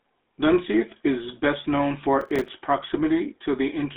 Dunseith is best known for its proximity to the